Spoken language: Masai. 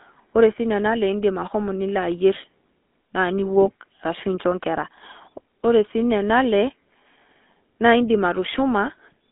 Ore nena ale idim ashomo nilo ayier naa niok ashu incho inkera. Ore sii nena ale naa idim atushuma